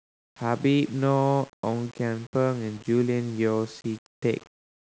Habib Noh Ong Kian Peng and Julian Yeo See Teck